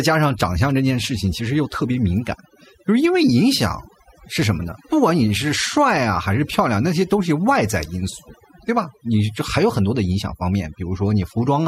加上长相这件事情，其实又特别敏感，就是因为影响是什么呢？不管你是帅啊还是漂亮，那些都是外在因素，对吧？你还有很多的影响方面，比如说你服装